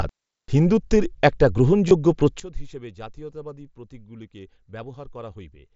হিন্দুত্বের একটা গ্রহণযোগ্য প্রচ্ছদ হিসাবে জাতীয়তাবাদী প্রতিকগুলিকে ব্যবহার করা হইবে